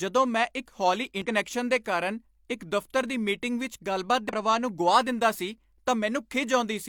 ਜਦੋਂ ਮੈਂ ਇੱਕ ਹੌਲੀ ਕਨੈਕਸ਼ਨ ਦੇ ਕਾਰਨ ਇੱਕ ਦਫ਼ਤਰ ਦੀ ਮੀਟਿੰਗ ਵਿੱਚ ਗੱਲਬਾਤ ਦੇ ਪ੍ਰਵਾਹ ਨੂੰ ਗੁਆ ਦਿੰਦਾ ਸੀ ਤਾਂ ਮੈਨੂੰ ਖਿਝ ਆਉਂਦੀ